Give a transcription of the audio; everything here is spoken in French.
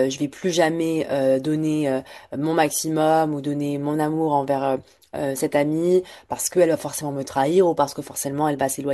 je vais plus jamais euh, donner euh, mon maximum ou donner mon amour envers... euh, euh, cet ami parce qu'elle va forcément me trahir ou parce que forcément elle va s'éloigner.